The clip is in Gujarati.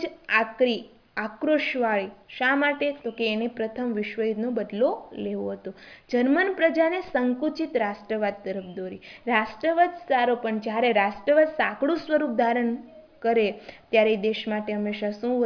જ આકરી આક્રોશવાળી શા માટે તો કે એને પ્રથમ વિશ્વયુદ્ધનો બદલો લેવો હતો જર્મન પ્રજાને સંકુચિત રાષ્ટ્રવાદ તરફ દોરી રાષ્ટ્રવાદ સારો પણ જ્યારે રાષ્ટ્રવાદ સાંકડું સ્વરૂપ ધારણ કરે ત્યારે દેશ માટે હંમેશા શું